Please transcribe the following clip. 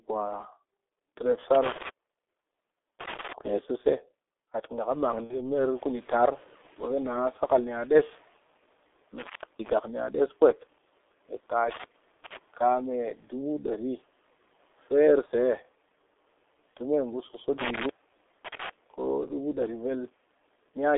terpsar pe sese kat nga ka mang mar kuni yi tar bɨ ka na sakal niya des ni nga niya des pwet ka me dubu dari fire se tɨ me ngu soso ko dubu dari vel niya